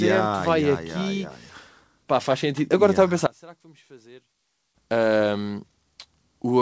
yeah, vai yeah, aqui. Yeah, yeah, Pá, faz sentido. Agora estava a pensar, será que vamos fazer um, o,